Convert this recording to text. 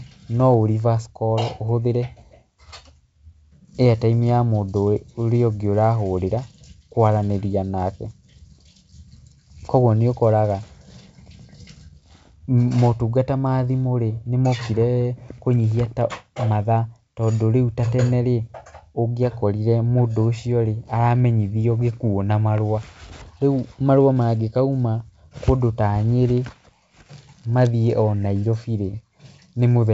no ũ reverse call ũhũthĩre airtime ya mũndũ ũrĩa ũngĩ ũrahũrĩra kwaraniĩria nake kwogũo nĩ ũkoraga motũngata ma thimũ mokĩre kũnyĩhĩa mathaa tondũ rĩu ta tene ũngĩakorĩre mũndũ ũcio aramenyĩthío gĩkũo na marũa rĩu marũa mangĩkaũma kũndũ ta Nyerĩ mathĩe o Nairobi nĩ mũthenya